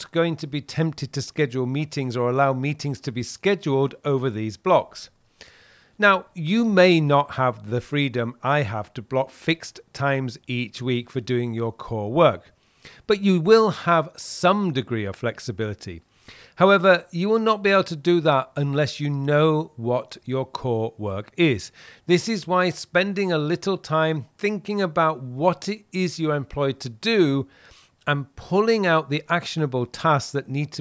going to be tempted to schedule meetings or allow meetings to be scheduled over these blocks. Now, you may not have the freedom I have to block fixed times each week for doing your core work, but you will have some degree of flexibility. However, you will not be able to do that unless you know what your core work is. This is why spending a little time thinking about what it is you're employed to do and pulling out the actionable tasks that need to